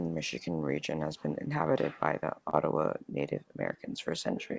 Michigan region has been inhabited by the Ottawa Native Americans for centuries.